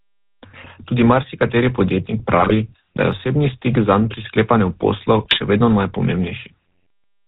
Tudi marsikateri podjetnik pravi, da je osebni stik zanj pri sklepanju poslov še vedno najpomembnejši.